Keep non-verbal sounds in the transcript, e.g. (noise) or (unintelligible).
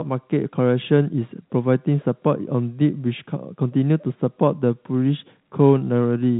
market correction is providing support on dip which (unintelligible) continue to support the bullish cold (unintelligible)